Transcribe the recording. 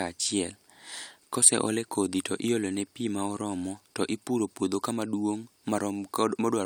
achiel. Koseole kodhi to iolone pi moromo, to ipuro puodho kamaduong' modwa